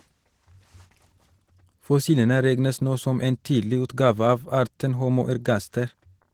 Fossilene regnes nå som en tidlig utgave av arten Homo ergaster.